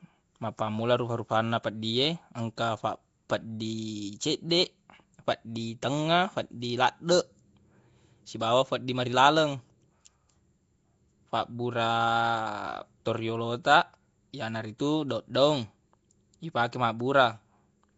mappammula rufa-rufanna peddi e engka fa- peddi ceddeq feddi tengnga feddi laddeq sibawa feddi marilaleng fabbura toriyolo taq yanaritu doddoung ifake mabbura